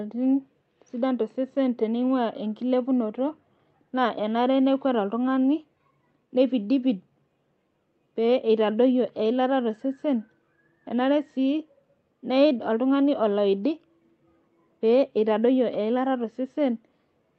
sidan tosesen ningua enkilepinoto nekwet , nipidnipid, pee itadoyio eilata tosesen